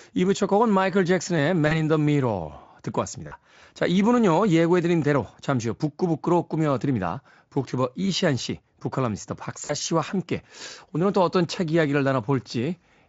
2부 첫 곡은 마이클 잭슨의 Man in the Mirror 듣고 왔습니다. 자, 2부는요, 예고해드린 대로 잠시 후 북구북구로 꾸며드립니다. 북튜버 이시안 씨, 북칼럼니스트 박사 씨와 함께 오늘은 또 어떤 책 이야기를 나눠볼지